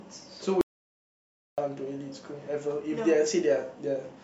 so would child into elite school ever if they are let's say their their